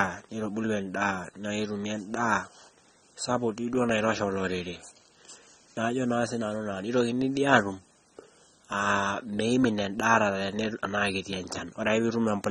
nitubulu endaa naa ketumi endaa sapuk dii duo naitosha olorere ajoo sinanu naa nitokini doi atum ah meimin endaa atatenaa aikiti enchan Kore ake pee itum